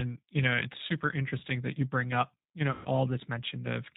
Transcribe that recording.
And, you know, it's super interesting that you bring up you know all this mention of